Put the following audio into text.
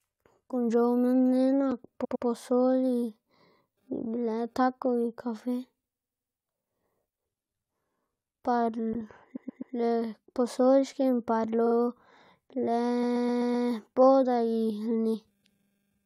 guꞌn c̲h̲ow minn neꞌg nak posol y be lë tako y kafe, par lëꞌ posol xkiꞌn par lo be lë boda y lni.